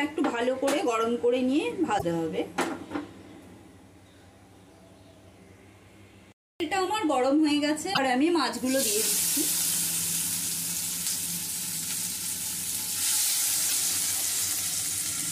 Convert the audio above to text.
একটু ভালো করে গরম করে নিয়ে ভাজতে হবে তেলটা আমার গরম হয়ে গেছে এবার আমি মাছগুলো দিয়ে দিচ্ছি